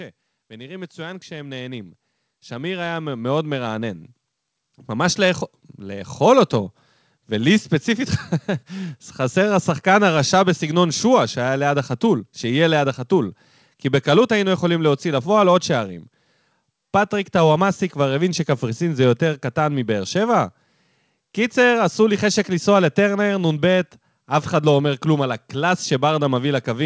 ונראים מצוין כשהם נהנים. שמיר היה מאוד מרענן. ממש לאכ... לאכול אותו. ולי ספציפית חסר השחקן הרשע בסגנון שואה שהיה ליד החתול, שיהיה ליד החתול. כי בקלות היינו יכולים להוציא לפועל עוד שערים. פטריק טאוואמאסי כבר הבין שקפריסין זה יותר קטן מבאר שבע? קיצר, עשו לי חשק לנסוע לטרנר, נ"ב, אף אחד לא אומר כלום על הקלאס שברדה מביא לקווים.